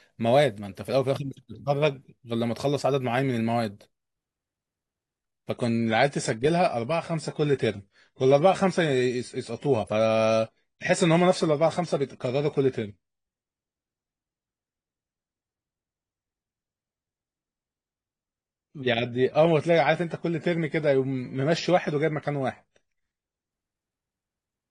مواد ما انت في الاول وفي الاخر مش بتتخرج غير لما تخلص عدد معين من المواد فكان العيال تسجلها أربعة خمسة كل ترم والأربعة خمسة يس- يسقطوها فتحس إن هما نفس الأربعة خمسة بيتكرروا كل ترم يعني أول ما تلاقي عارف أنت كل ترم كده يقوم ممشي واحد وجايب مكان واحد